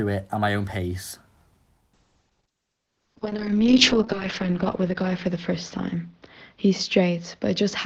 it at my own pace. When our mutual guy friend got with a guy for the first time, he's straight, but it just